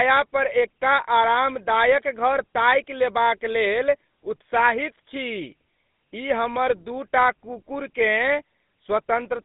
पर एकटा आरामदायक घर ताकि लेबाक लेल उत्साहित छी, ई हमर दूटा कुकुरकेँ